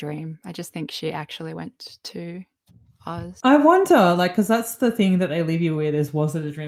dream. I just think she actually went to Oz. I wonder, like, because that's the thing that they leave you with is was it a dream,